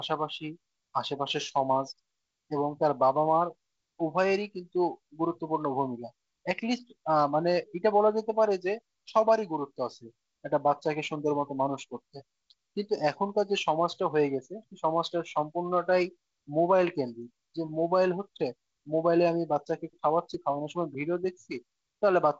পাশাপাশি আশেপাশের সমাজ এবং তার বাবা মার উভয়েরই কিন্তু গুরুত্বপূর্ণ ভূমিকা অ্যাটলিস্ট মানে এটা বলা যেতে পারে যে সবারই গুরুত্ব আছে একটা বাচ্চাকে সুন্দর মতো মানুষ করতে কিন্তু এখনকার যে সমাজটা হয়ে গেছে সেই সমাজটা সম্পূর্ণটাই মোবাইল কেন্দ্রিক যে মোবাইল হচ্ছে মোবাইলে আমি বাচ্চাকে খাওয়াচ্ছি খাওয়ানোর সময় ভিডিও দেখছি তাহলে বাচ্চা